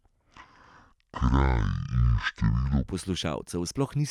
Kraj in število poslušalcev sploh